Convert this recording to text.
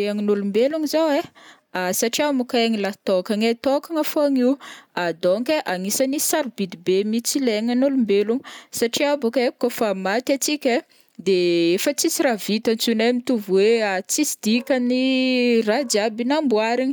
aignin'ôlombelognO zao ai, satria mônko aigny lahitokagna ai, tokagna fogna io donc ai agnisany sarobidy be mihitsy aignin'ôlombelogno satria baoka ai kaof maty atsika ai de efa tsisy raha vita intsony ai, mitovy hoe tsisy dikany raha jiaby namboarigny,